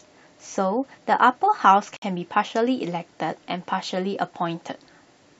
so the Upper House can be partially elected and partially appointed